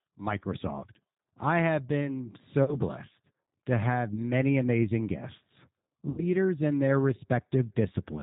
Microsoft. I have been so blessed to have many amazing guests, leaders in their respective disciplines,